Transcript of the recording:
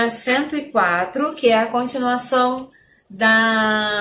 104, que é a continuação da